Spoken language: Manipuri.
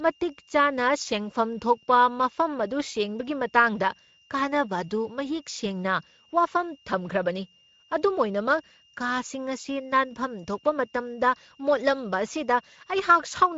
ꯃꯇꯤꯛ ꯆꯥꯅ ꯁꯦꯡꯐꯝ ꯊꯣꯛꯄ ꯃꯐꯝ ꯑꯗꯨ ꯁꯦꯡꯕꯒꯤ ꯃꯇꯥꯡꯗ ꯀꯥꯟꯅꯕ ꯑꯗꯨ ꯃꯌꯦꯛ ꯁꯦꯡꯅ ꯋꯥꯐꯝ ꯊꯝꯈ꯭ꯔꯕꯅꯤ, ꯑꯗꯨꯝ ꯑꯣꯏꯅꯃꯛ ꯀꯥꯁꯤꯡ ꯑꯁꯤ ꯅꯥꯟꯐꯝ ꯊꯣꯛꯄ ꯃꯇꯝꯗ ꯃꯣꯠꯂꯝꯕ ꯑꯁꯤꯗ ꯑꯩꯍꯥꯛ ꯁꯥꯎꯅꯤꯡꯢ